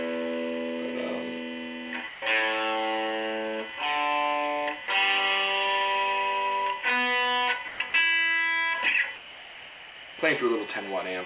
um... Playing through a little 10 watt amp